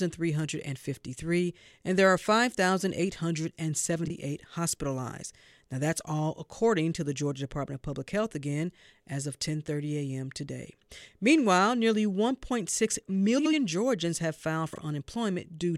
1,353, and there are 5,878 hospitalized. Now that's all according to the Georgia Department of Public Health again as of 10:30 a.m. today. Meanwhile, nearly 1.6 million Georgians have filed for unemployment due